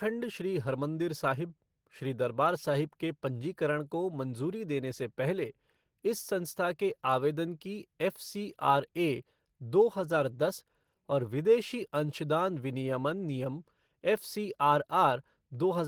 श्री हरमंदिर साहिब, श्री दरबार साहिब के पंजीकरण को मंज़ूरी देने से पहले, इस संस्था के आवेदन की एफ़सीआरए, दो हजार दस और विदेशी अंशदान विनियमन नियम एफसीआरआर, दो हजार